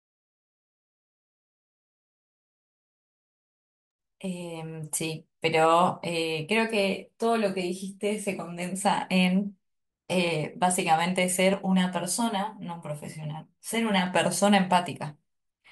Eh, sí, pero eh, creo que todo lo que dijiste se condensa en eh, básicamente ser una persona, no un profesional, ser una persona empática.